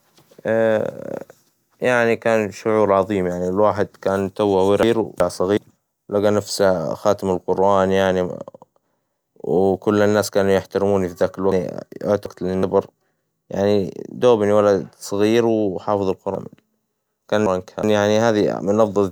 الكريم، كان شعور عظيم، الواحد كان توى ورع صغير لقى نفسه خاتم القرآن وكل الناس كانوا يحترموني في ذاك الوقت لأني أعتبر دوبني ولد صغير وحافظ القرآن كامل، كان هذي من أفظل